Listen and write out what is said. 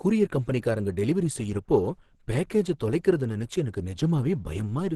Courier company delivery செய்யறப்போ பேக்கேஜ தொலைக்கிறத நினைச்சி எனக்கு நிஜமாவே பயமாயிருக்கு.